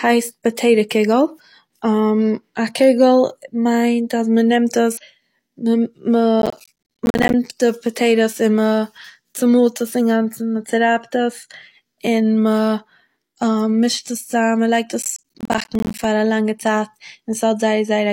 הייסט פאטעיטא קיגל א קיגל מיינט אז מ'נעמט עס, מ'.. מ'נענמט די פאטעיטאס און מ'צעמאלט עס אינגאנצן מ'צורייבט עס און מ'..- מישט עס צאם מ'לייגט עס באקן פאר א לאנגע צייט און ס'האט זייער זייער א